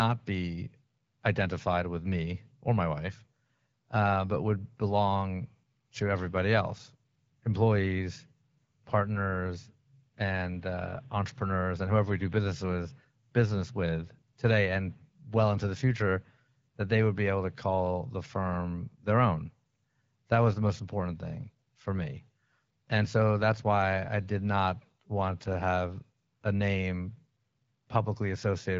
not be identified with me or my wife, uh, but would belong to everybody else employees, partners, and uh, entrepreneurs and whoever we do business with, business with today and well into the future, that they would be able to call the firm their own. That was the most important thing for me, and so that's why I did not want to have a name publicly associated